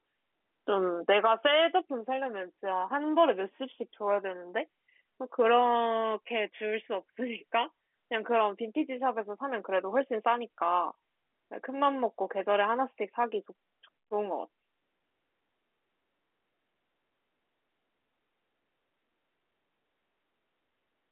좀 내가 새 제품 사려면 진짜 한 벌에 몇십씩 줘야 되는데, 뭐 그렇게 줄 수 없으니까, 그냥 그런 빈티지 샵에서 사면 그래도 훨씬 싸니까, 네, 큰맘 먹고 계절에 하나씩 사기 좋- 좋은 것 같아.